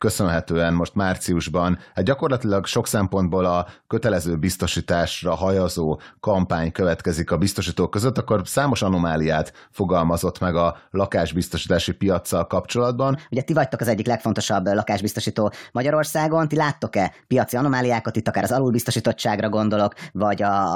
köszönhetően most márciusban hát gyakorlatilag sok szempontból a kötelező biztosításra hajazó kampány következik a biztosítók között, akkor számos anomáliát fogalmazott meg a lakásbiztosítási piaccal kapcsolatban. Ugye ti vagytok az egyik legfontosabb lakásbiztosító Magyarországon, ti láttok-e piaci anomáliákat, itt akár az alulbiztosítottságra gondolok, vagy a,